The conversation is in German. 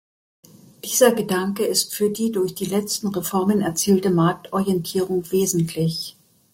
Dieser Gedanke ist für die durch die letzten Reformen erzielte Marktorientierung wesentlich.